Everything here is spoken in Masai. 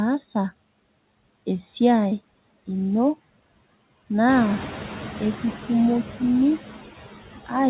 atasa esiai inoo naa ekitumokini